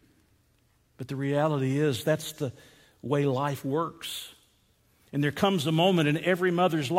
But the reality is, that's the way life works. And there comes a moment in every mother's